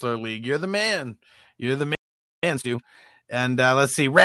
league. You're the man. You're the man, Stu. And uh, let's see,